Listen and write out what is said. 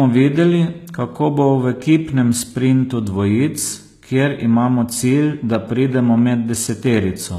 videli, kako bo v ekipnem sprintu dvojic, kjer imamo cilj, da pridemo med deseterico.